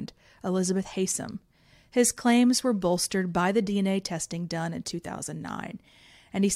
Elizabeth Haysom. His claims were bolstered by the DNA testing done in 2009, and he